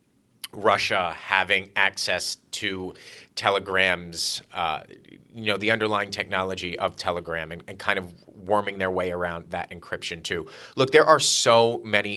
Russia having access to Telegram's uh, you know the underlying technology of telegram and, and, kind of worming their way around that encryption too look there are so many